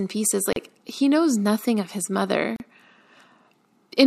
and pieces like he knows nothing of his mother in